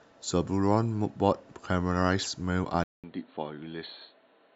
Zebulon more bought Caramelized Maui Onion Dip for Ulises